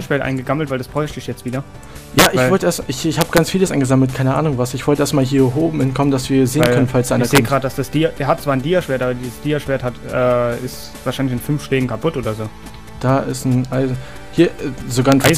eingegammelt, weil das bräuchte ich jetzt wieder? Ja, weil ich wollte erst, ich, ich habe ganz vieles eingesammelt, keine Ahnung was. Ich wollte erstmal hier oben hinkommen, dass wir sehen können, falls einer ich kommt. Ich sehe gerade, dass das Dia, der hat zwar ein Diaschwert, aber dieses Diaschwert hat, äh, ist wahrscheinlich in fünf Schlägen kaputt oder so. Da ist ein Eisen. Hier, äh, sogar ein Eisen.